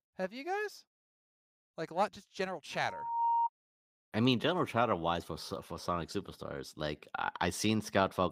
Have you guys? Like a lot, just general chatter. I mean, general chatter wise for for Sonic Superstars, like I, I seen Scout Focus